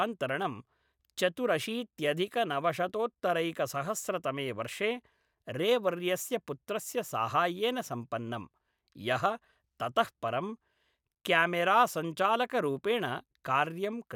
रूपान्तरणं, चतुरशीत्यधिकनवशतोत्तरैकसहस्रतमे वर्षे रेवर्यस्य पुत्रस्य साहाय्येन सम्पन्नम्, यः ततः परं क्यामेरासञ्चालकरूपेण कार्यं